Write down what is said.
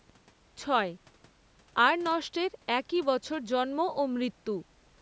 ছয়। আর্ণষ্টের একই বছর জন্ম ও মৃত্যু।